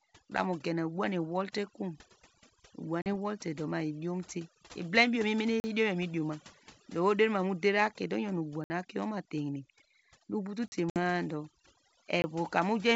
udamu gena ubowayor iwolte kom ubowan iwolte do ma idiomta ibliany bibiyor mimeme akiyo okomu dioma evokam mujamu